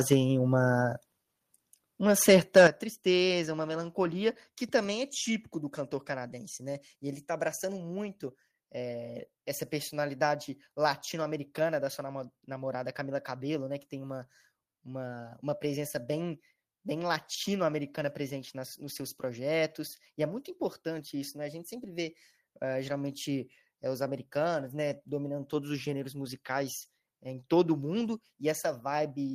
trazem uma, uma certa tristeza, uma melancolia, que também é típico do cantor canadense, né? E ele tá abraçando muito é, essa personalidade latino-americana da sua namorada Camila Cabello, né? Que tem uma, uma, uma presença bem bem latino-americana presente nas, nos seus projetos, e é muito importante isso, né? A gente sempre vê, uh, geralmente, é, os americanos, né, dominando todos os gêneros musicais é, em todo o mundo, e essa vibe